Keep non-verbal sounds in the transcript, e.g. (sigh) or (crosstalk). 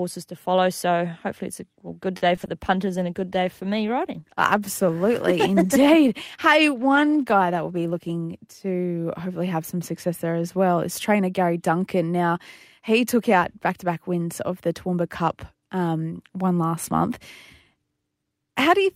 horses to follow. So hopefully it's a good day for the punters and a good day for me riding. Absolutely, (laughs) indeed. Hey, one guy that will be looking to hopefully have some success there as well is trainer Gary Duncan. Now, he took out back to back wins of the Toowoomba Cup um, one last month. How do you